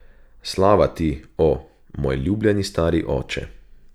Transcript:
Slava ti, o, moj ljubljeni stari oče.